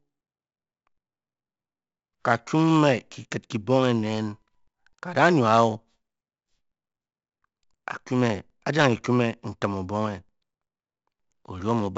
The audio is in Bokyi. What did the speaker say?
ka'-kung mé, kuket kybongé nen ika'da nwa-o a'jang e-ku me kiket kybongé oryium o'bá